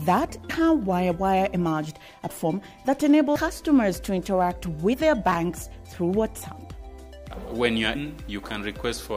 That how WayaWaya emerged, a platform that enables customers to interact with their banks through WhatsApp when you are in, you can request for